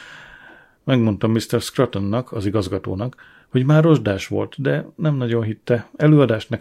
Megmondtam Mr. Scruttonnak, az igazgatónak, hogy már rozsdás volt, de nem nagyon hitte. Előadást, nekem,